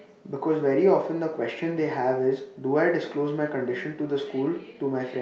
because very often the question they have is do I disclose my condition to the school to my